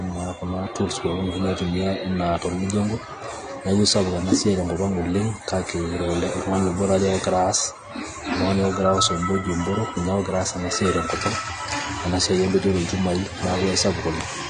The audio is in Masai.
naa tools pookin oshi naiotumiae enaa tor mjengo neeku aisapuk ena siai oleng kake oltung'ani obo taa dii ake ogira aas oltung'ani ake ogira aas oji mboro ninye ake ogira aas ena siai tenkop ang ena siai empejoto olchumai niaku aisapuk oleng.